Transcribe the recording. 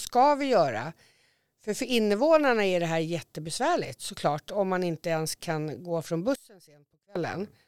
ska vi göra? För för invånarna är det här jättebesvärligt såklart om man inte ens kan gå från bussen sent på kvällen